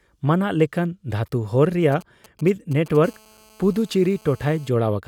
ᱢᱟᱱᱟᱜ ᱞᱮᱠᱟᱱ ᱫᱷᱟᱹᱛᱩ ᱦᱚᱨ ᱨᱮᱭᱟᱜ ᱢᱤᱫ ᱱᱮᱴᱳᱣᱟᱨᱠ ᱯᱩᱫᱩᱪᱮᱨᱤ ᱴᱚᱴᱷᱟᱭ ᱡᱚᱲᱟᱣ